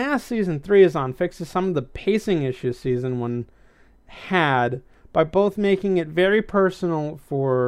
past season three is on fixes some of the pacing issues season one had by both making it very personal for